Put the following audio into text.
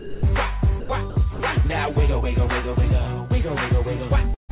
Now wiggle, wiggle, wiggle, wiggle, wiggle, wiggle, wiggle.